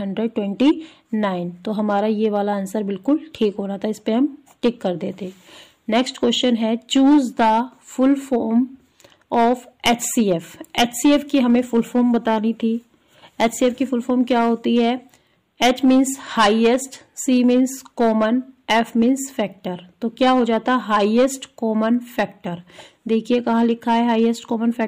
hundred twenty nine तो हमारा ये वाला आंसर बिल्कुल ठीक हो रहा था इस पर हम टिक कर देते नेक्स्ट क्वेश्चन है choose the full form of H C F H C F की हमें फुल फॉर्म बतानी थी एच सी एफ की फुल फॉर्म क्या होती है H means highest C means common F means factor तो क्या हो जाता है हाइएस्ट कॉमन फैक्टर देखिए कहाँ लिखा है हाइएस्ट कॉमन